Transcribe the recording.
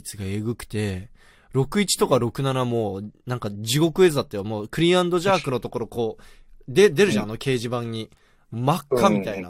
率がえぐくて、61とか67も、なんか地獄絵図だったよ。もう、クリーンジャークのところ、こう、で、出るじゃん、あの掲示板に。真っ赤みたいな。